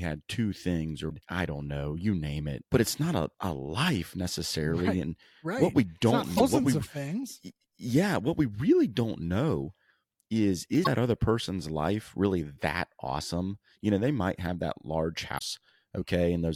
had two things or I don't know, you name it, but it's not a, a life necessarily. Right. And right. what we don't thousands what we, of things. Yeah, what we really don't know is is that other person's life really that awesome? You know, they might have that large house, okay, and those